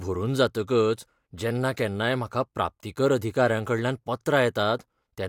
भरून जातकच जेन्ना केन्नाय म्हाका प्राप्तीकर अधिकाऱ्यांकडल्यान पत्रां येतात